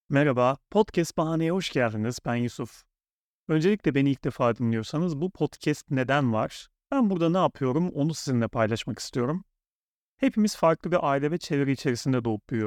Merhaba, Podcast Bahane'ye hoş geldiniz. Ben Yusuf. Öncelikle beni ilk defa dinliyorsanız bu podcast neden var? Ben burada ne yapıyorum onu sizinle paylaşmak istiyorum. Hepimiz farklı bir aile ve çevre içerisinde doğup